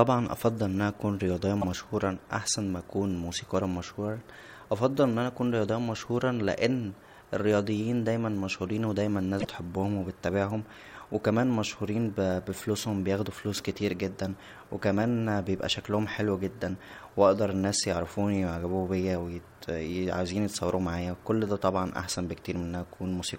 طبعا افضل ان انا اكون رياضيا مشهور احسن ما اكون موسيقارا مشهور هفضل ان انا اكون رياضيا مشهور لان الرياضيين دايما مشهورين و دايما الناس بتحبهم و بتتابعهم وكمان مشهورين بفلوسهم بياخدو فلوس كتير جدا وكمان شكلهم حلو جدا و اقدر الناس يعرفونى و يعجبو بيا و يت- عاوزين يتصورو معايا كل دا طبعا احسن بكتير من ان انا اكون موسيقار